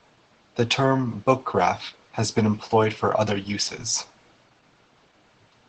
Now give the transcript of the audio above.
The term "book-graph" has been employed for other uses.